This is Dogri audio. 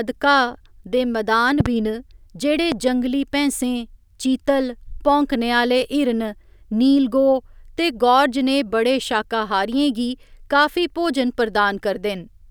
घाऽ दे मैदान बी न जेह्‌‌ड़े जंगली भैंसें, चीतल, भौंकने आह्‌‌‌ले हिरन, नीलगो ते गौर जनेह् बड़े शाकाहारियें गी काफी भोजन प्रदान करदे न।